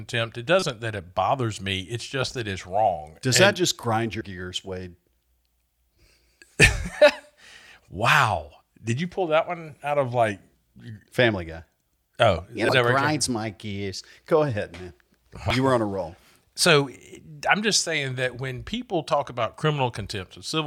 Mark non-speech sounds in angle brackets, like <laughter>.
contempt, it doesn't that it bothers me. It's just that it's wrong. Does and that just grind your gears, Wade? <laughs> wow. Did you pull that one out of like Family Guy? Oh, you that, what grinds my gears? Go ahead, man. Wow. You were on a roll. So I'm just saying that when people talk about criminal contempt and civil